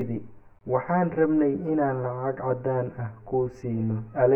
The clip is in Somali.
nidhi waxaan rabnay inaan lacag caddaan ah ku siinno